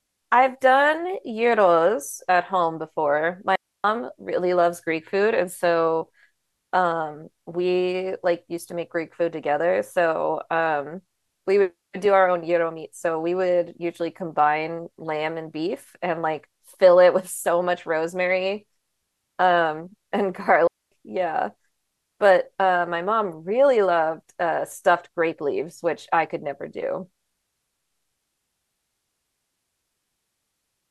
I've done gyros at home before. My mom really loves Greek food, and so Um, we like used to make Greek food together, so um, we would do our own gyro meat. So we would usually combine lamb and beef and like fill it with so much rosemary um and garlic. Yeah. But uh, my mom really loved uh, stuffed grape leaves, which I could never do.